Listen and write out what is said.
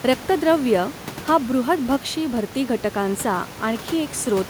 रक्तद्रव्य हा बृहतभक्षी भर्ती घटकांचा आणखी एक स्रोत